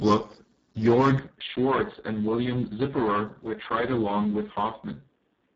Jungbluth, Georg Schwarz and William Zipperer were tried along with Hoffmann.